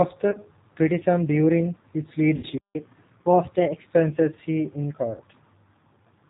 of the criticisms during his leadership was the expenses he incurred.